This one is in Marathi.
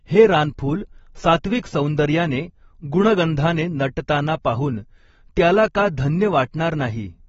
हे रानफूल सात्त्विक सौंदर्याने, गुणगंधाने नटताना पाहून त्याला का धन्य वाटणार नाही.